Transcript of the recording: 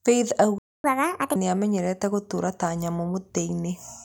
Faith oigaga atĩ nĩ aamenyerete "gũtũũra ta nyamũ mũtitũ-inĩ".